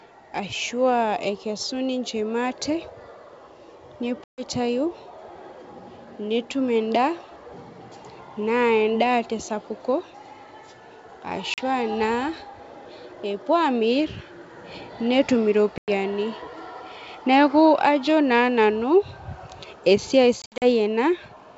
ashu a nepuoi aitau netum endaa na endaa tesapuko arashu na epuo amir netum iropiyani neaku ajo na nanu esiai sidai ena